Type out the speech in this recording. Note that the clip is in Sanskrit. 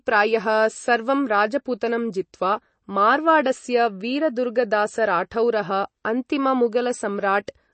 प्रायः सर्वं राजपुतनं जित्वा मारवाडस्य वीरदुर्गदासराठौरः अन्तिममुगलसम्राट्